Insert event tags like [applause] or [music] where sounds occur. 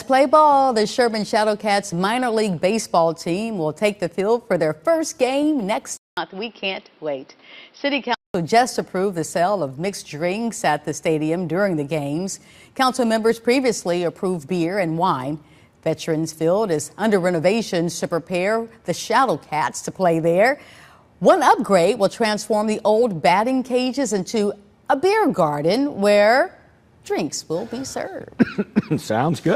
play ball. The Sherman Shadowcats minor league baseball team will take the field for their first game next month. We can't wait. City Council just approved the sale of mixed drinks at the stadium during the games. Council members previously approved beer and wine. Veterans Field is under renovations to prepare the Shadowcats to play there. One upgrade will transform the old batting cages into a beer garden where Drinks will be served. [coughs] Sounds